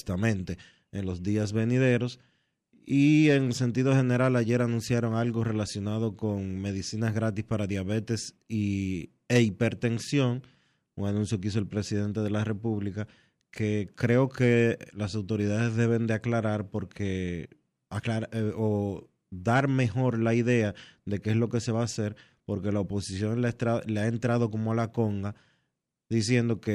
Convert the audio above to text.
supuestamente en los días venideros. Y en sentido general, ayer anunciaron algo relacionado con medicinas gratis para diabetes y, e hipertensión un anuncio que hizo el presidente de la República, que creo que las autoridades deben de aclarar porque eh, o dar mejor la idea de qué es lo que se va a hacer, porque la oposición le, ha entrado como a la conga diciendo que